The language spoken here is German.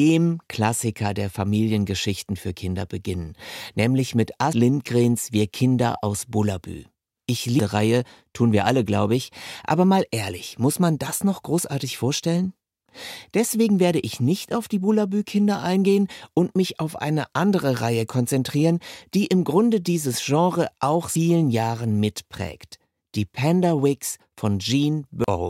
dem Klassiker der Familiengeschichten für Kinder beginnen, nämlich mit Astrid Lindgrens Wir Kinder aus Bullabü. Ich liebe diese Reihe, tun wir alle, glaube ich, aber mal ehrlich, muss man das noch großartig vorstellen? Deswegen werde ich nicht auf die Bullabü-Kinder eingehen und mich auf eine andere Reihe konzentrieren, die im Grunde dieses Genre auch vielen Jahren mitprägt. Die Panda Wigs von Jean Birdsall.